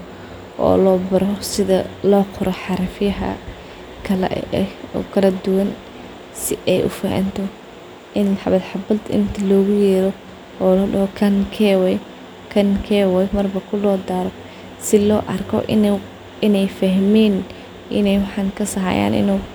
oo lo baro sida loqoro xarafyaha kala eh oo kala duwan , si ay ufahanto in xabas xabad loguyero kan ke way kan ke way ay fahamayah waxaan labarayo in ay uqurux quruxiyan aa larawah